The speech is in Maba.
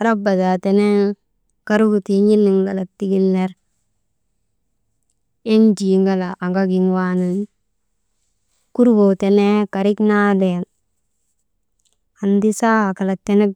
raba daa teneenu karigu tii n̰iliŋalak tigin ner enjii ŋalaa aŋagin waanan, kurboo tenee karik naa ndriyan annti saahak kalak tenek